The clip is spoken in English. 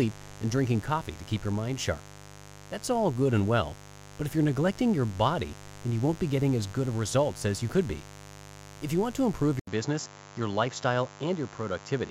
and drinking coffee to keep your mind sharp. That's all good and well, but if you're neglecting your body, then you won't be getting as good of results as you could be. If you want to improve your business, your lifestyle, and your productivity,